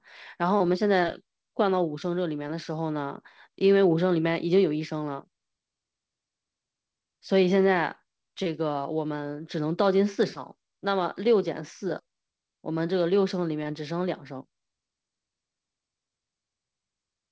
然后我们现在灌到五升这里面的时候呢，因为五升里面已经有一升了，所以现在这个我们只能倒进四升。那么六减四，我们这个六升里面只剩两升。